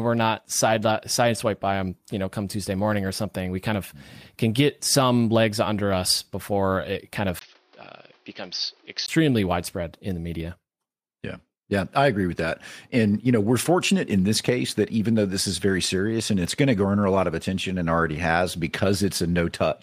we're not side sideswiped by them, you know, come Tuesday morning or something. We kind of can get some legs under us before it kind of uh, becomes extremely widespread in the media. Yeah, I agree with that. And, you know, we're fortunate in this case that even though this is very serious and it's going to garner a lot of attention and already has because it's a no touch,